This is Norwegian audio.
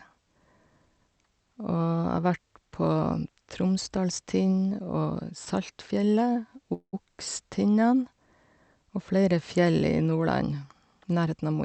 Og jeg har vært på Tromsdalstind, og Saltfjellet, Okstindan, og flere fjell i Nordland, nærheten av Mo